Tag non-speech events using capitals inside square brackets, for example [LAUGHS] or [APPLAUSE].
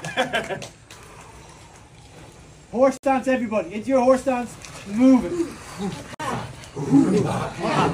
done. [LAUGHS] horse dance, everybody. It's your horse dance. Move it.